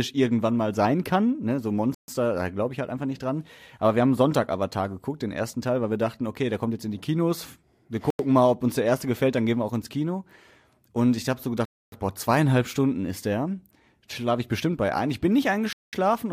irgendwann mal sein kann. Ne? So Monster, da glaube ich halt einfach nicht dran. Aber wir haben Sonntag Avatar geguckt, den ersten Teil, weil wir dachten, okay, der kommt jetzt in die Kinos. Wir gucken mal, ob uns der erste gefällt, dann gehen wir auch ins Kino. Und ich habe so gedacht, boah, zweieinhalb Stunden ist der. Schlafe ich bestimmt bei ein. Ich bin nicht eingeschlafen